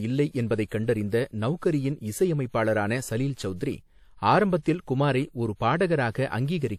இல்லை என்பதைக் கண்டறிந்த நௌகரியின் இசையமைப்பாளரான சலில் சௌத்ரி ஆரம்பத்தில் குமாரை ஒரு பாடகராக அங்கீகரிக்கவில்லை.